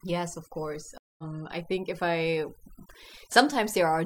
yes of course um, i think if i sometimes there are